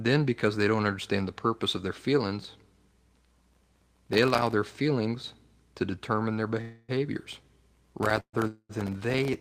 Then, because they don't understand the purpose of their feelings, they allow their feelings to determine their behaviors rather than they